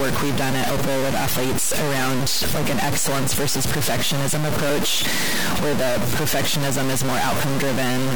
work we've done at Opal with athletes around like an excellence versus perfectionism approach, where the perfectionism is more outcome driven